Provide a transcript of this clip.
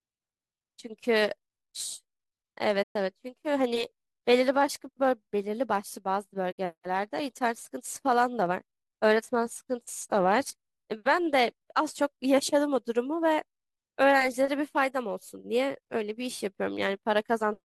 Çünkü Evet evet çünkü hani belirli başka böl- belirli başlı bazı bölgelerde internet sıkıntısı falan da var. Öğretmen sıkıntısı da var. E, Ben de az çok yaşadım o durumu ve öğrencilere bir faydam olsun diye öyle bir iş yapıyorum. Yani para kazanmıyorum